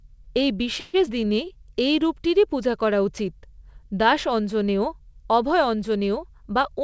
এই বিশেষ দিনে এই রূপটিরই পূজা করা উচিত, দাস অঞ্জনেয়, অভয় অঞ্জনেয় বা